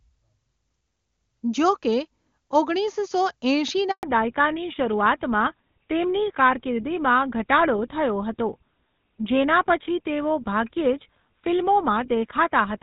જોકે, ઓગણીસસો એંશીના દાયકાની શરૂઆતમાં તેમની કારકિર્દીમાં ઘટાડો થયો હતો, જેના પછી તેઓ ભાગ્યે જ ફિલ્મોમાં દેખાતા